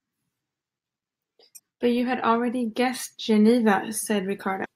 "But you had already guessed 'Geneva,'" said Ricardo.